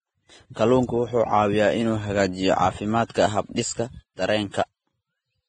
Kalluunku wuxuu caawiyaa inuu hagaajiyo caafimaadka habdhiska dareenka.